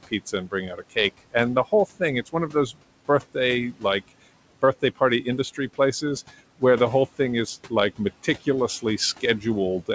pizza and bring out a cake and the whole thing. It's one of those birthday like birthday party industry places where the whole thing is like meticulously scheduled